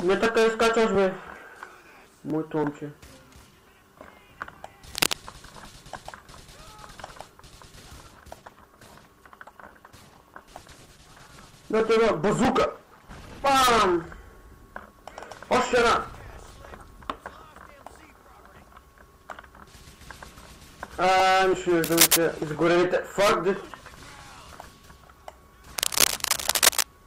Не така изкачваш, бе. Моето момче. Дайте една базука! Бам! стена. А, нищо не виждам, че изгорените. Fuck this.